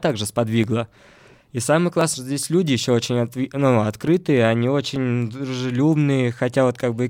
также сподвигло и самый класс, что здесь люди еще очень отви- ну, открытые, они очень дружелюбные, хотя вот как бы и